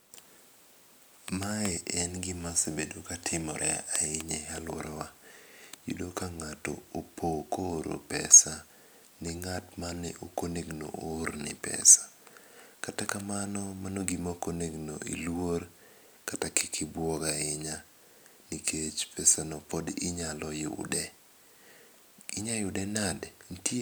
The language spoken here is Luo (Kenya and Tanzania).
Mae en gima osebedo ka timore ahinya e aluora wa. Iyudo ka ng'ato opo ko oro pesa ne ng'at mane ok onengo o orne pesa. Kata kamano mano gima ok onengo iluor kata kik ibuog ahinya nikech pesano pod inyalo yude. Inyalo yude nade? Nitie